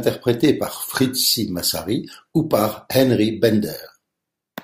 interprétées par Fritzi Massary ou par Henry Bender.